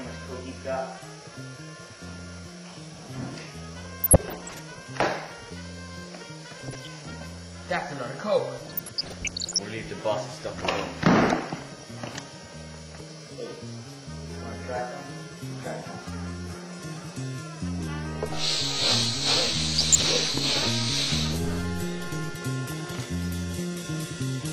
codica. That's another coke. We'll leave the boss's stuff alone. Hey, You wanna try some? Try some.